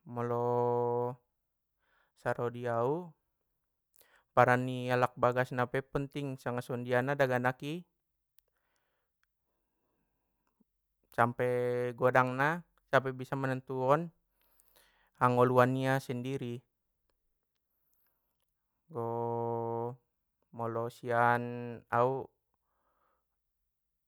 molo saro diau, paran ni alak bagasna pe ponting sanga songondiana daganak i, sampe godangna sampe bisa manentuon hangoluan nia sendiri, molo sian au,